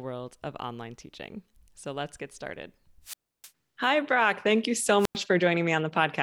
world of online teaching. So let's get started. Hi, Brock. Thank you so much for joining me on the podcast